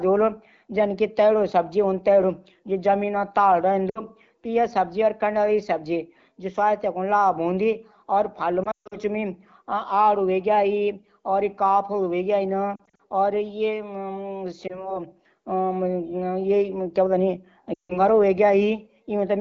द्योल जन की तैडू सब्जी हूदी जमीन का ताल रैंदू कंडली सब्जी स्वास्थ्य कुनै लाभ हूःदू फल मा जू आडू हवेग्याई काफल हवेग्याई घिंघरू हवेग्याई मि यूथैई